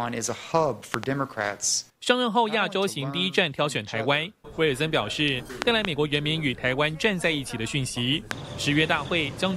is a hub for Democrats 上任后，亚洲行第一站挑选台湾。威尔森表示，带来美国人民与台湾站在一起的讯息。十月大会将